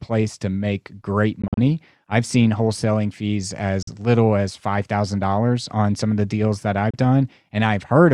place to make great money I've seen wholesaling fees as little as $5,000 on some of the deals that I've done. And I've heard